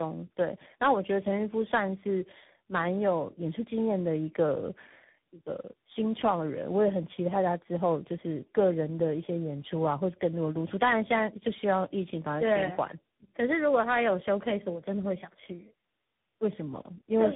中。对，那我觉得陈玉夫算是蛮有演出经验的一个一个新创人，我也很期待他之后就是个人的一些演出啊，或者更多的露出。当然现在就希望疫情赶快循环。可是如果他有 showcase，我真的会想去。为什么？因为我